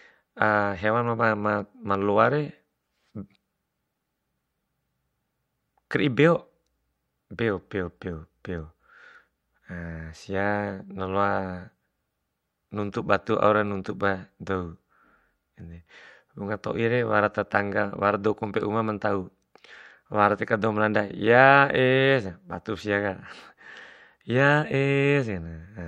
hewan ma- ma loare kri'i beo. Beo- beo- beo sia na loa nuntu batu aur nuntu ba dou. Wunga toire wara tetanga, wara dou kompe uma mantau, wara deka dou malanda, ya es, batu ba siaka ya es